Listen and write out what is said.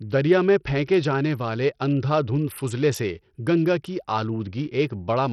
دریا میں پھینکے جانے والے اندھا دھند فضلے سے گنگا کی آلودگی ایک بڑا